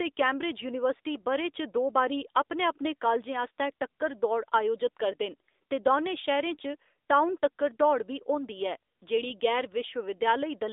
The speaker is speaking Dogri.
ते कैम्ब्रिज यूनीवर्सिटी ब'रे च दो बारी अपने अपने कालजें आस्तै टक्कर दौड़ आयोजत करदे न, ते दौनें शैह्‌‌‌रें च टाउन टक्कर दौड़ बी होंदी ऐ, जेह्‌‌ड़ी गैर विश्वविद्याली